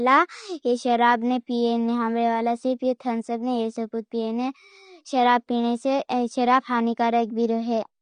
रहे। ये शराप ने पिये ने ह्वेव वाला थंन। सब ने ये सब पिए ने शराप पीम्ने से शराप हानिकारक भी रहे।